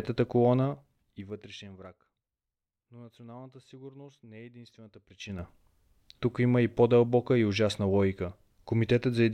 петата колона и вътрешен враг. Но националната сигурност не е единствената причина. Тук има и по-дълбока и ужасна логика. Комитетът за